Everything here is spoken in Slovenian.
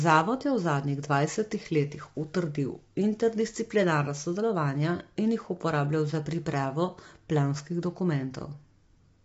Zavod je v zadnjih dvajsetih letih utrdil interdisciplinarna sodelovanja in jih uporabljal za pripravo planskih dokumentov.